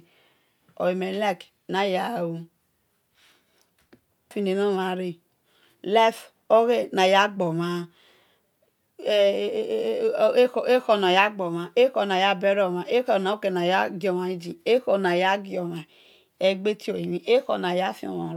oe̱ meh like yaghalu life oghe naya gbomhan ekhor naya gbomhan, ekhor naya gio mha di ekho naya fion